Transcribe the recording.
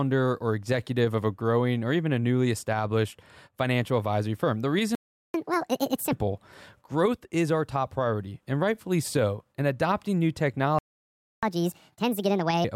founder or executive of a growing or even a newly established financial advisory firm. The reason, well, it, it, it's simple. Growth is our top priority, and rightfully so, and adopting new technologies tends to get in the way of